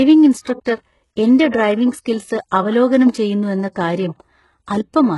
driving instructor എന്റെ driving skills അവലോകനം ചെയ്യുന്നു എന്ന കാര്യം അൽപ്പം